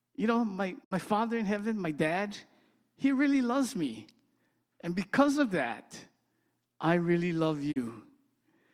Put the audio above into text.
You know, my, my Father in heaven, my dad, he really loves me. And because of that, I really love you.